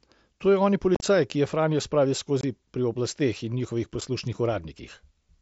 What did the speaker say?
To je oni policaj, ki je Franjo spravil skozi pri oblasteh in njihovih poslušnih uradnikih.